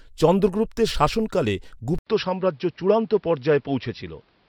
চন্দ্রগুপ্তের শাসনকালে গুপ্ত সাম্রাজ্য চূড়ান্ত পর্যায়ে পৌঁছেছিল।